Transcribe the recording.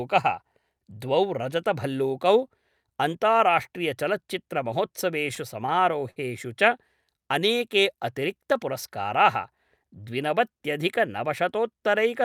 द्वौ रजतभल्लूकौ, अन्ताराष्ट्रियचलच्चित्रमहोत्सवेषु समारोहेषु च अनेके अतिरिक्तपुरस्काराः, द्विनवत्यधिकनवशतोत्तरैकसहस्रतमे